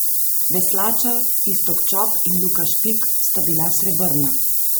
Veslača Iztok Čop in Luka Špik sta bila srebrna.